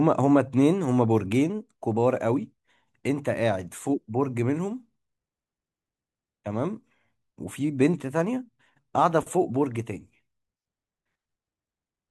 هما اتنين هما برجين كبار قوي انت قاعد فوق برج منهم تمام وفي بنت تانية قاعدة فوق برج تاني